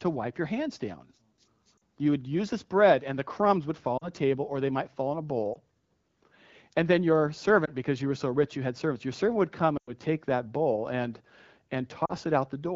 to wipe your hands down. You would use this bread, and the crumbs would fall table, or they might fall in a bowl. And then your servant, because you were so rich, you had servants, your servant would come would take that bowl and, and toss it out the